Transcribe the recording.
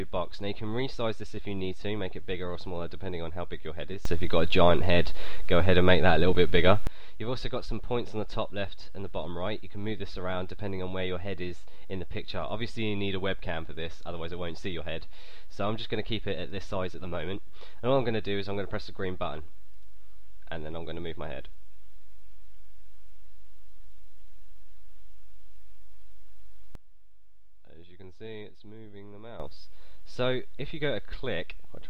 box. Now you can resize this if you need to, make it bigger or smaller depending on how big your head is. So if you've got a giant head, go ahead and make that a little bit bigger. You've also got some points on the top left and the bottom right. You can move this around depending on where your head is in the picture. Obviously you need a webcam for this, otherwise it won't see your head. So I'm just going to keep it at this size at the moment. And all I'm going to do is I'm going to press the green button and then I'm going to move my head. as you can see it's moving the mouse so if you go to click I'll try